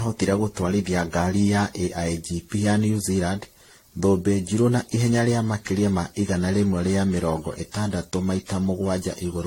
aahotire gũtwarithia ngari ya AIGP ya New Zealand, thũmbĩ njirũ na ihenya rĩa makĩria ma igana rimwe rĩa mĩrongo ĩtandatũ maita mũgwanja igũrũ